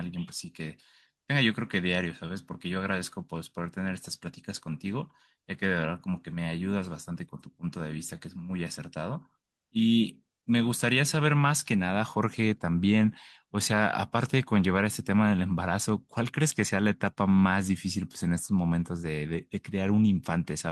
alguien, pues sí que tenga yo creo que diario, ¿sabes? Porque yo agradezco pues poder tener estas pláticas contigo, ya que de verdad como que me ayudas bastante con tu punto de vista que es muy acertado. Y me gustaría saber más que nada, Jorge, también, o sea, aparte de conllevar este tema del embarazo, ¿cuál crees que sea la etapa más difícil pues en estos momentos de, de de crear un infante,